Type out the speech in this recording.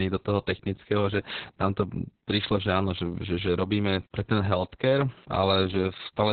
do toho technického, že nám to prišlo, že áno, že, že, že robíme pre ten healthcare, ale že stále